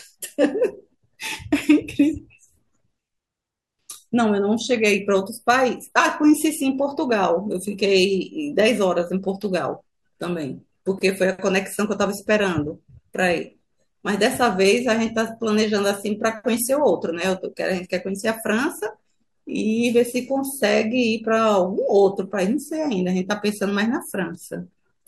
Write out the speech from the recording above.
Não, eu não cheguei para outros países. Ah, conheci sim Portugal. Eu fiquei 10 horas em Portugal também, porque foi a conexão que eu estava esperando para ir. Mas dessa vez a gente está planejando assim para conhecer outro, né? Eu tô- quero- a gente quer conhecer a França e ver se consegue ir para algum outro país, não sei ainda. A gente está pensando mais na França,